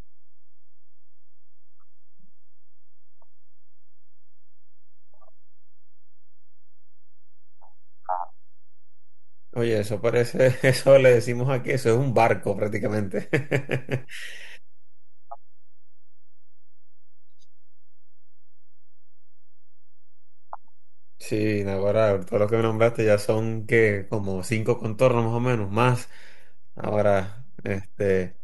Oye, eso parece, eso le decimos aquí, eso es un barco prácticamente. Sí, no, ahora todo lo que me nombraste ya son que como cinco contornos más o menos, más. Ahora, este,